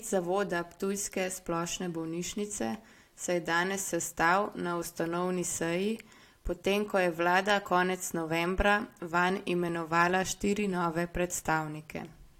zavoda ptujske splošne bolnišnice se je danes sestal na ustanovni seji, potem ko je vlada konec novembra vanj imenovala štiri nove predstavnike.